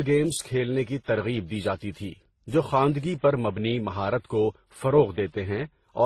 games کھیلنے کی ترغیب دی جاتی تھی جو خواندگی پر مبنی مہارت کو فروغ دیتے ہیں